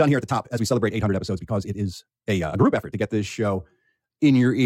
done here at the top as we celebrate 800 episodes because it is a, uh, a group effort to get this show in your